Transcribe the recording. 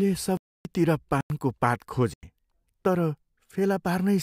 सबैतिर पानको पात खोजेँ तर फेला पार्नै